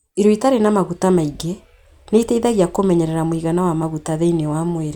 Irio itarĩ na maguta maingĩ nĩ iteithagia kũmenyerera mũigana wa maguta thĩinĩ wa mwĩrĩ.